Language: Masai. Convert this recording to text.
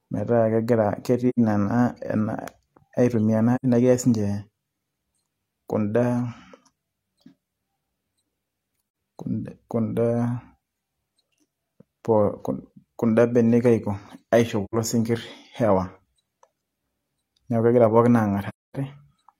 metaa ketii egira aitumia ena neeku kees ninche kuda, kuda benek aiko, aisho kuldo sinkir hewa. neeku kegira pookin aang'ar enkare